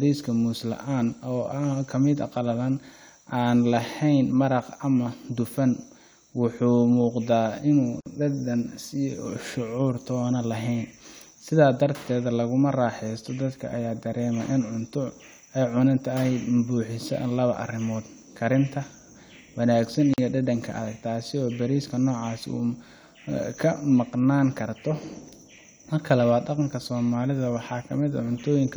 bariiska moos laan oo leh mid qalalan aan leheen maraq ama dufan wuxuu muuqda inuu dadan shucuur toona leheen, sidaa darteed laguma raaxesato, karinta wanagsan iyo dadan ,taasi oo bariiska noocan ah kamaqnaan karto, mida labaad daqanka somalida waxaa kamid ah cuntooyinka